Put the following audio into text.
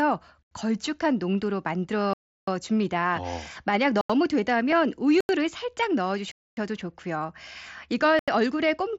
걸쭉한 농도로 만들어 줍니다. 어. 만약 너무 되다면 우유를 살짝 넣어 주셔도 좋고요. 이걸 얼굴에